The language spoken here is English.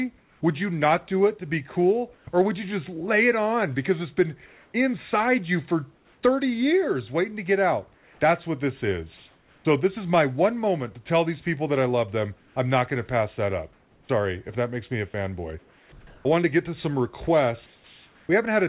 Would you not do it to be cool? Or would you just lay it on because it's been inside you for 30 years waiting to get out. That's what this is. So this is my one moment to tell these people that I love them. I'm not going to pass that up. Sorry if that makes me a fanboy. I wanted to get to some requests. We haven't had a